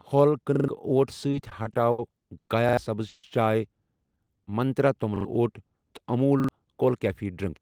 ہول کٕنکہٕ اوٹ سۭتۍ ہٹاو گایا سبٕٕز چاے ، منٛترٛا توٚملہٕ اوٹ تہٕ اموٗل کوٗل کیفے ڈرٛنٛک